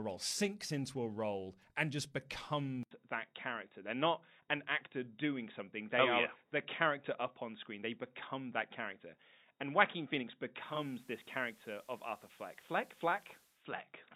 role sinks into a role and just becomes that character they're not an actor doing something they oh, are yeah. the character up on screen they become that character and Joaquin Phoenix becomes this character of Arthur Fleck. Fleck? Flack? Fleck.